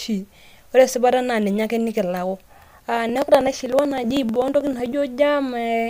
oshi ,ore esipata naa ninye ake nikilaku. niaku tenaishiliwa naji aiboo entoki naijo jam ee